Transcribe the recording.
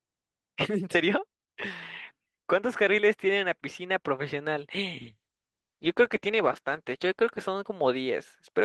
¿En serio? ¿Cuántos carriles tiene una piscina profesional? Yo creo que tiene bastantes. Yo creo que son como 10. Espero